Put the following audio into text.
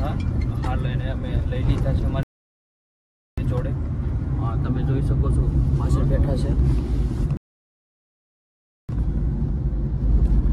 હતા હાલ એને અમે લઈ લીધા છે અમારી જોડે તમે જોઈ શકો છો પાસે બેઠા છે